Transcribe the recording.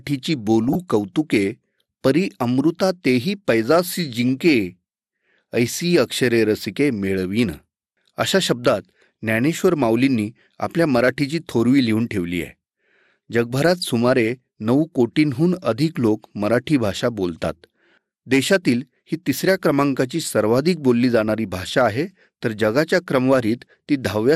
बोलू कौतुके परी अमृता तेही पैजासी जिंके ऐसी अक्षरे रसिके मेळवीन अशा शब्दात ज्ञानेश्वर माऊलींनी आपल्या मराठीची थोरवी लिहून ठेवली आहे जगभरात सुमारे नऊ कोटींहून अधिक लोक मराठी भाषा बोलतात देशातील ही तिसऱ्या क्रमांकाची सर्वाधिक बोलली जाणारी भाषा आहे तर जगाच्या क्रमवारीत ती दहाव्या